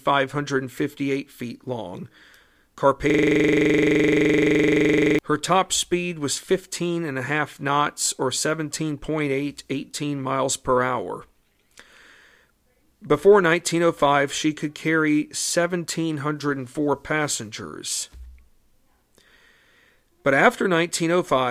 558 feet long. Carpathia Her top speed was 15 and a half knots or 17.8 18 miles per hour. Before 1905, she could carry 1,704 passengers. But after 1905,